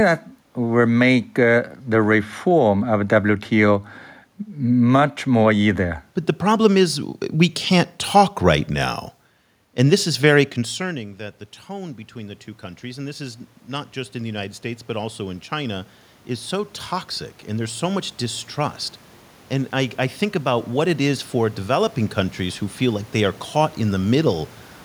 that will make uh, the reform of WTO much more easier. But the problem is we can't talk right now. And this is very concerning that the tone between the two countries, and this is not just in the United States, but also in China, is so toxic and there's so much distrust. And I, I think about what it is for developing countries who feel like they are caught in the middle